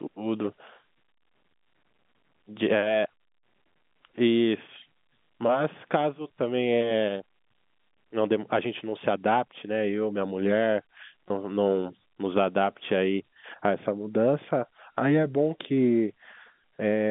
tudo, de, eh, isso. Mas caso também é não dem- a gente não se adapte, né? Eu, minha mulher, não, não nos adapte aí a essa mudança, aí é bom que É,